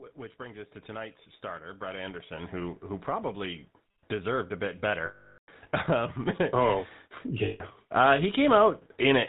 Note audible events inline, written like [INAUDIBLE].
which brings us to tonight's starter, Brett Anderson, who who probably deserved a bit better. Um, [LAUGHS] oh, yeah. Uh, he came out in a